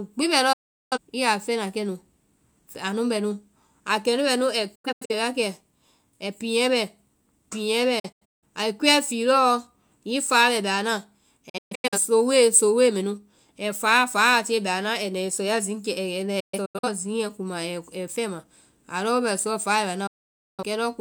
gbi bɛ lɔɔ i yaa fɛɛ na kɛnu. Á kɛnu bɛ ɛi kuyɛ fii wa kɛ, a piɛ bɛ piɛ bɛɛ, ai kuɛ fii lɔɔ alɔ hiŋi fáa bɛ bɛa na, ai fɛma, sowoe, sowoe mɛ nu. ai fáa fáa, fáa a tie bɛa na ai na ai sɛɛ ya zikiɛ- ɛi na ɛi sɔ lɔɔ ziɛ kuma ɛi fɛma. a lɔ wo bɛ suɔ fáa bɛ bɛa nao, kɛ lɔɔ